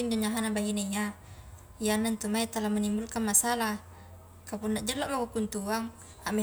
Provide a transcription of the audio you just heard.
injo nyahana bahinea, iyana ntu mae tala menimbulkan masalah, ka punna jallo mako kuntuang, a meha